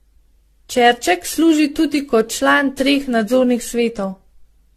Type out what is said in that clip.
Čerček služi tudi kot član treh nadzornih svetov.